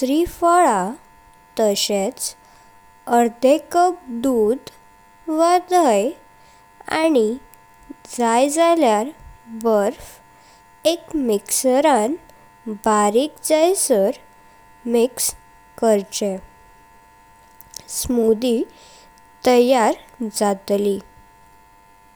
फळ तशेच आर्दे कप दूध वा दही आनी जाई झाल्या बर्फ एक मिक्स्चर'आं बारिक जायण मिक्स करचे। स्मूथी तयार जाळी।